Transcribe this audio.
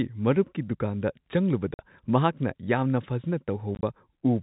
ꯃꯔꯨꯞꯀꯤ ꯗꯨꯀꯥꯟꯗ ꯆꯪꯂꯨꯕꯗ ꯃꯍꯥꯛꯅ ꯌꯥꯝꯅ ꯐꯖꯅ ꯇꯧꯍꯧꯕ